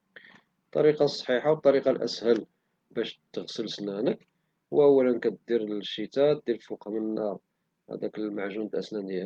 الطريقة الصحيحية والأسهل باش تغسل سنانك دير الشيتا ودير فوق منها هداك معجون الأسنان